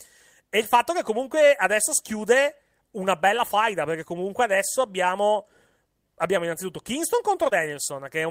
è il fatto che comunque adesso schiude una bella faida, perché comunque adesso abbiamo abbiamo innanzitutto Kingston contro Danielson, che è un